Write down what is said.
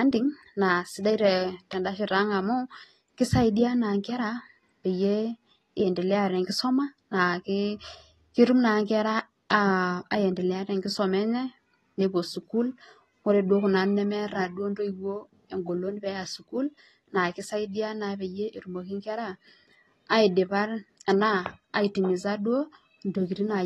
funding naa sidai teda shoto ang amu keisaidia Nkera pee endelea tee nkisuma naa ketum naa Nkera aendelea tee nkisuma enye nepuo sukuul ore Kuna nemeeta ntoiwuo egolon pee eya sukuul naa keisaidia pee etum Nena kera aitimiza ntokitin apa